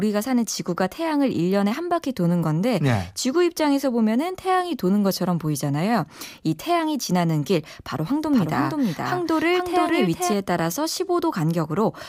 우리가 사는 지구가 태양을 1년에 한 바퀴 도는 건데 네. 지구 입장에서 보면은 태양이 도는 것처럼 보이잖아요. 이 태양이 지나는 길 바로 황도입니다. 황도를 태양의 위치에 따라서 15도 간격으로